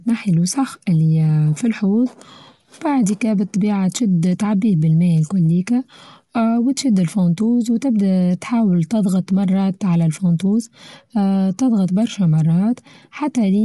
تنحي الوسخ اللى في الحوض، وبعديكا بالطبيعة تشد تعبيه بالمية كليكا اه وتشد الفنتوز وتبدأ تحاول تضغط مرات على الفنتور. اه تضغط برشا مرات حتى